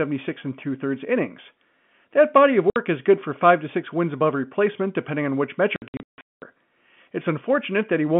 and two thirds innings. That body of work is good for 5 to 6 wins above replacement, depending on which metric you prefer. It's unfortunate that he won't